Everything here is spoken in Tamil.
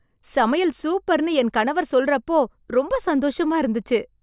சமையல் சூப்பர்னு என் கணவர் சொல்ற அப்பொ ரொம்ப சந்தோஷமா இருந்துச்சு